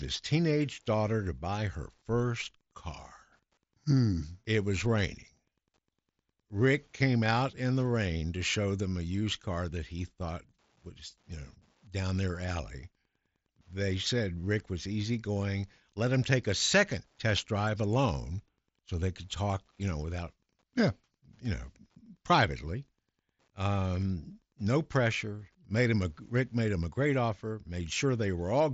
his teenage daughter to buy her first car. Hmm. It was raining. Rick came out in the rain to show them a used car that he thought was, you know, down their alley. They said Rick was easygoing, let him take a second test drive alone so they could talk, you know, without, yeah. you know, privately. Um, no pressure. Made him a Rick made him a great offer. Made sure they were all